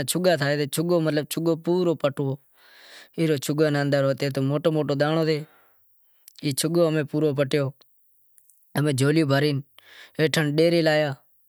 چلو جھگو پورو پٹو تو امیں جھولیوں بھرے ہیٹھ ڈیرے لایا